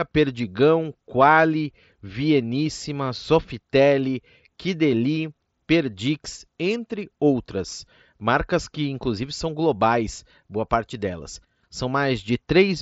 Perdigão, Quali, Vieníssima, Sofitelli, Kideli, Perdix, entre outras. Marcas que, inclusive, são globais, boa parte delas. São mais de 3